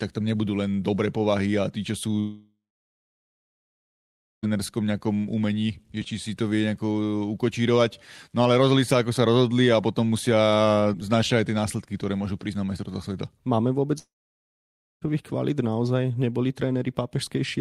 tak tam nebudú len dobre povahy a tí, čo sú trénerskom nejakom umení, že či si to vie nejako ukočírovať. No ale rozhodli sa, ako sa rozhodli a potom musia znášať aj tie následky, ktoré môžu prísť na majstrovstvo sveta. Máme vôbec kvalit naozaj? Neboli tréneri pápežskejší